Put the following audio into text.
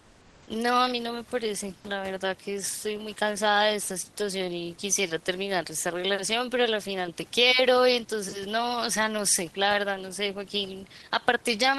No, a mí no me parece. La verdad que estoy muy cansada de esta situación y quisiera terminar esta relación, pero a la final te quiero y entonces no, o sea, no sé, la verdad no sé, Joaquín. Aparte llamas